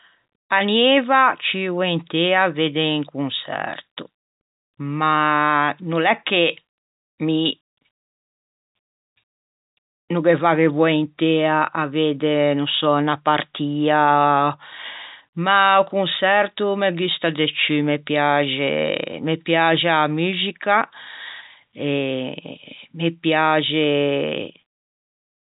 anieiva ciù voentea a vedde un conçerto ma no l'é che mi no ghe vadde voentea a vedde no sò unna partia, ma o conçerto o me gusta de ciù me piaxe me piaxe a muxica e me piaxe